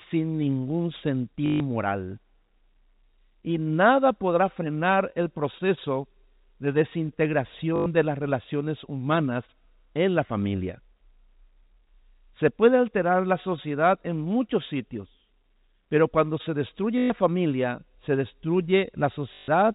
sin ningún sentido moral. Y nada podrá frenar el proceso de desintegración de las relaciones humanas en la familia. Se puede alterar la sociedad en muchos sitios, pero cuando se destruye familia, se destruye la sociedad